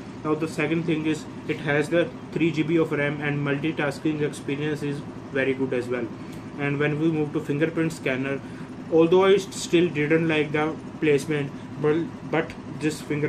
now the second thing is it has the 3 gb of ram and multitasking experience is very good as well and when we move to fingerprint scanner although I still didn't like the placement but, but this